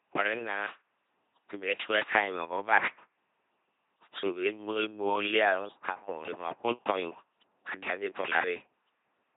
bari nah babechuey ekayo wenso obari. sobe egbo egbo orari airoo oku-otonyo bari.